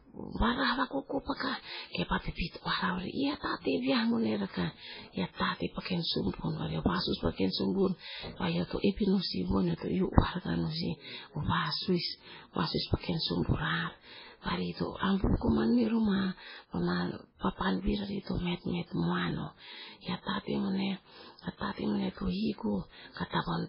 varah vakokop akah ke pa pipit oah ra'oer. I a tate viah boneh rakah. I a tate pa ken subun vari o vasus po ken subun. Va'ih eo to ep eno sih von eo to iu oah rakah no sih. O vasus- vasus pa ken suburar vari to abuh koman mero ma. Ama papan pir rarih to metmet moan o. I a tate boneh- a tate boneh to hik o, ka tavon